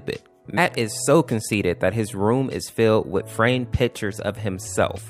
Matt is so conceited that his room is filled with framed pictures of himself.